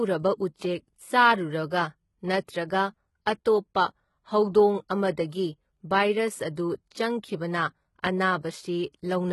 ꯎꯆꯦꯛ ꯆꯥꯔꯨꯔꯒ ꯅꯠꯇ꯭ꯔꯒ ꯑꯇꯣꯞꯄ ꯍꯧꯗꯣꯡ ꯑꯃꯗꯒꯤ ꯚꯥꯢꯔꯁ ꯑꯗꯨ ꯆꯪꯈꯤꯕꯅ ꯑꯅꯥꯕꯁꯤ ꯂꯧꯅꯕ